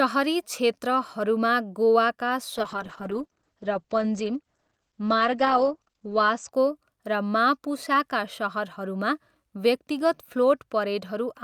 सहरी क्षेत्रहरूमा, गोवाका सहरहरू र पञ्जिम, मार्गाओ, वास्को र मापुसाका सहरहरूमा व्यक्तिगत फ्लोट परेडहरू